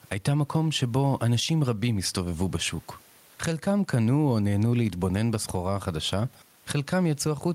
הייתה מקום שבו אנשים רבים הסתובבו בשוק. חלקם קנו או נהנו להתבונן בסחורה החדשה, חלקם יצאו החוצה